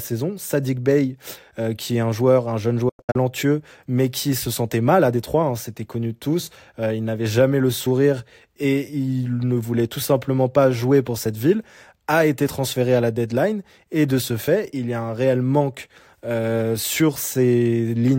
saison, Sadik Bey, euh, qui est un joueur, un jeune joueur talentueux, mais qui se sentait mal à Détroit, hein, c'était connu de tous, euh, il n'avait jamais le sourire et il ne voulait tout simplement pas jouer pour cette ville, a été transféré à la deadline et de ce fait, il y a un réel manque sur ces